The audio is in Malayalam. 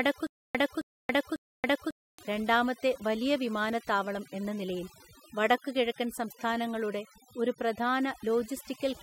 രണ്ടാമത്തെ വലിയ വിമാനത്താവളം എന്ന നിലയിൽ, വടക്കുകിഴക്കൻ സംസ്ഥാനങ്ങളുടെ ഒരു പ്രധാന ലോജിസ്റ്റിക്കൽ